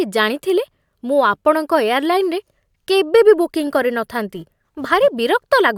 ଜାଣିଥିଲେ, ମୁଁ ଆପଣଙ୍କ ଏୟା‌ର୍‌ଲାଇନ୍‌ରେ କେବେ ବି ବୁକିଂ କରିନଥାନ୍ତି, ଭାରି ବିରକ୍ତ